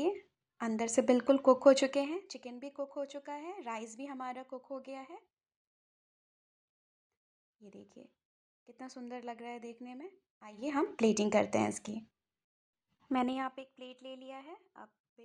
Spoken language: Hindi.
अंदर से बिल्कुल कुक हो चुके हैं चिकन भी कुक हो चुका है राइस भी हमारा कुक हो गया है ये देखिए कितना सुंदर लग रहा है देखने में आइए हम प्लेटिंग करते हैं इसकी मैंने यहाँ पे एक प्लेट ले लिया है अब